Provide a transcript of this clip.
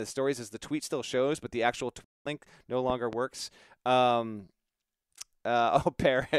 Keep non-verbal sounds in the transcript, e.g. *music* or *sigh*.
the stories is the tweet still shows, but the actual Twitter link no longer works. Um, uh, *laughs* oh, Parrish.